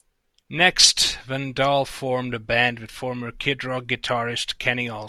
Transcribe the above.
Next, Van Dahl formed a band with former Kid Rock guitarist Kenny